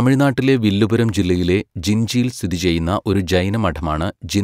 തമിഴ്നാട്ടിലെ വില്ലുപുരം ജില്ലയിലെ ജിൻജിയിൽ സ്ഥിതിചെയ്യുന്ന ഒരു ജൈന മഠമാണ് ജിന